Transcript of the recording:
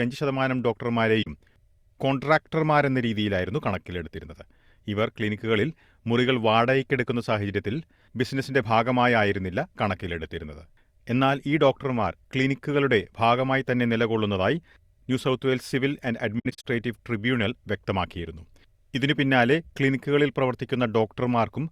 ശതമാനം ഡോക്ടർമാരെയും കോൺട്രാക്ടർമാരെന്ന രീതിയിലായിരുന്നു കണക്കിലെടുത്തിരുന്നത് ഇവർ ക്ലിനിക്കുകളിൽ മുറികൾ വാടകയ്ക്കെടുക്കുന്ന സാഹചര്യത്തിൽ ബിസിനസിന്റെ ഭാഗമായായിരുന്നില്ല കണക്കിലെടുത്തിരുന്നത് എന്നാൽ ഈ ഡോക്ടർമാർ ക്ലിനിക്കുകളുടെ ഭാഗമായി തന്നെ നിലകൊള്ളുന്നതായി New South Wales civil and administrative tribunal വ്യക്തമാക്കിയിരുന്നു ഇതിനു പിന്നാലെ ക്ലിനിക്കുകളിൽ പ്രവർത്തിക്കുന്ന ഡോക്ടർമാർക്കും